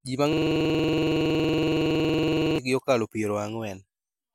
ji mang'eny hikgi okalo piero ang'wen